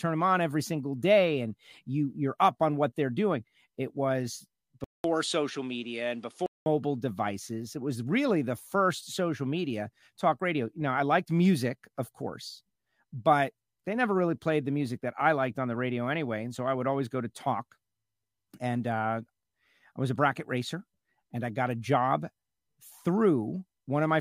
turn them on every single day, and you you're up on what they're doing. It was before social media and before mobile devices. It was really the first social media talk radio. Now I liked music, of course, but they never really played the music that I liked on the radio anyway. And so I would always go to talk. And uh, I was a bracket racer and I got a job through one of my